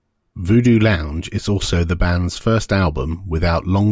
"Voodoo Lounge" is also the band's first album without long-time